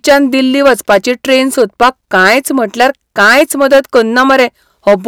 दिल्ली वचपाची ट्रेन सोदपाक कांयच म्हटल्यार कांयच मदत कन्ना मरे हो